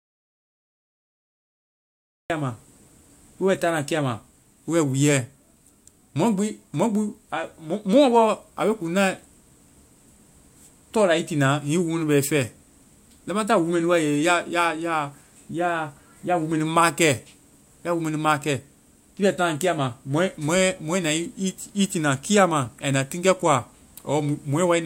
kia ma, wo bɛ ta na kia ma. Wo bɛ wúuɛ, mɔ gbi-mɔ gbi, mɔomɔ bɔ a be kuŋ na tɔ la i tiina hiŋi wúu mɛ nu bɛ i fɛ. Lamataŋ ya wúu mɛ nu ma kɛ, ya wúu mɛ nu ma kɛ, i bɛ ta na kia ma, mɔɛ- mɔɛ na i tiina kia ma, ai na tiŋkɛ koa, mɔɛ wa a